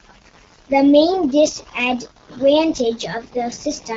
The main disadvantage of the system